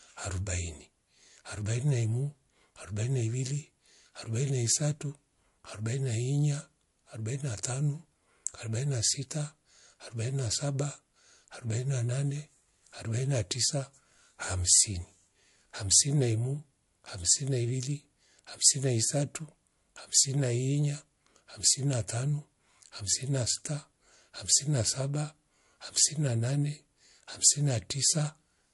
arobaini. Arobaini na moja, arobain na mbili, arobaini na isatu, arubain na inya, arubain na tanu, arubain na sita, arubain na saba, arubain na nane, arubain na tis hamsini. Hamsini na imu, hamsini na ivili, hamsini na isatu, hamsini na inya, hamsini na tanu, hamisni na sita, hamsini na saba, hamsini na nane, hamsini na tisa